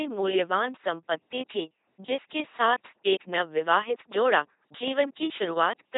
मूल्यवान संपत्ति थी जिसके साथ एक नवविवाहित जोड़ा जीवन की शुरुआत